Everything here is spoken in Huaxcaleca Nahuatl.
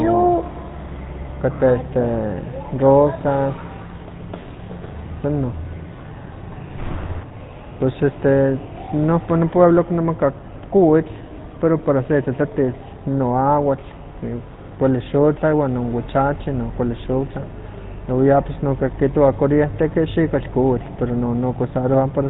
kateh este rosas, san inon. Pus este nohpa nopueblo kinemakah no kowitl pero para se tlatlatis, inon awatl kuali xotla iwa inon witzacheh no kuali xotla, wan no ya no pues kihtowah corriente kixikalkowitl pero no kusarowah para